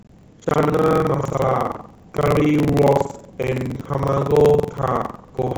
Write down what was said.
Chana Masala Currywurst and Tamago Kake